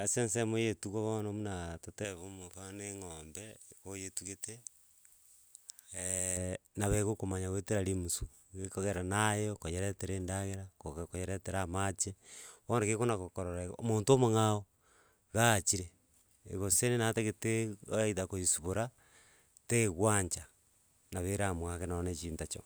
ase ensemo ya etugo bono buna totebe omofano eng'ombe goyetugete nabo egokomanya goetera rismusu gekogera naye okonyeretera endagera koga koyeretera amache, bono gekona gokorora igo omonto omong'ao gachire gose natagete aitha koyesibora, tegwancha nabo eramwake nonye chintacho.